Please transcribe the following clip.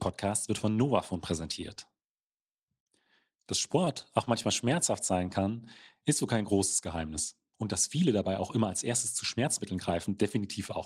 Podcast wird von Novafon präsentiert. Dass Sport auch manchmal schmerzhaft sein kann, ist so kein großes Geheimnis. Und dass viele dabei auch immer als erstes zu Schmerzmitteln greifen, definitiv auch